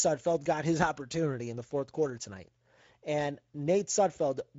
Sudfeld got his opportunity in the fourth quarter tonight. And Nate Sudfeld,